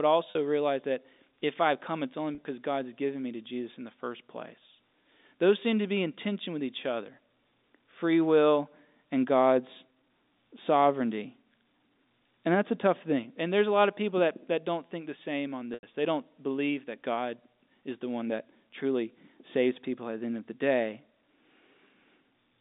also realize that if I've come, it's only because God's given me to Jesus in the first place? Those seem to be in tension with each other free will and God's sovereignty. And that's a tough thing. And there's a lot of people that, that don't think the same on this. They don't believe that God is the one that truly saves people at the end of the day.